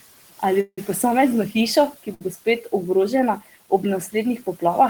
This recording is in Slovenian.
Ali posamezno hišo, ki bo spet ogrožena ob naslednjih poplavah?